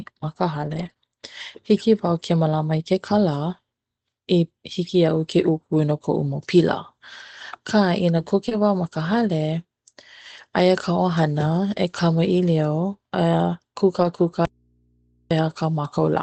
ma ka hale hiki wau ke malama i hiki iaʻu ke uku no koʻu mau pila. Aka, i na kuke wau ma ka hale aia ka ʻohana e kamaʻilio kukakuka pehea ka mākou la.